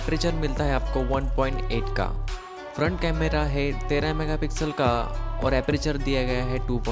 aperture मिलता है आपको 1.8 का फ्रंट कैमरा है 13 मेगापिक्सल का और एपरेचर दिया गया है